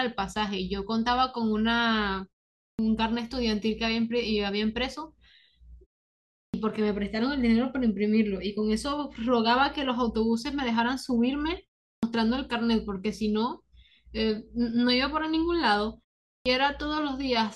el pasaje. Yo contaba con una, con un carnet estudiantil que había, impre- y había impreso porque me prestaron el dinero para imprimirlo. Y con eso rogaba que los autobuses me dejaran subirme mostrando el carnet, porque si no, eh, no iba por ningún lado. Y era todos los días,